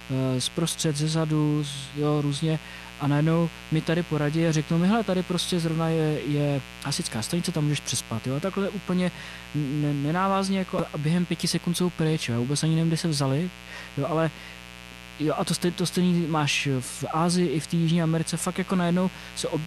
eh, z ze zadu, jo, různě a najednou mi tady poradí a řeknou mi, hele, tady prostě zrovna je, je asická stanice, tam můžeš přespat, jo, a takhle úplně nenávazně jako za, a během pěti sekund jsou pryč, jo, vůbec ani ani nevím, kde se vzali, jo, ale Jo, a to, stejný, to stejný máš v Ázii i v té Jižní Americe, fakt jako najednou, se ob,